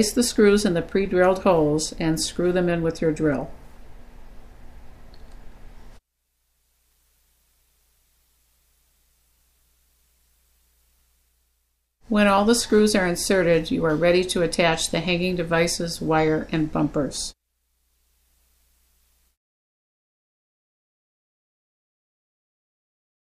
the screws in the pre-drilled holes and screw them in with your drill. When all the screws are inserted, you are ready to attach the hanging devices, wire, and bumpers.